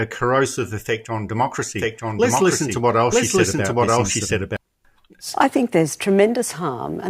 corrosive effect on democracy. Let's listen to what else she said about this incident ministers? I think there's tremendous harm, and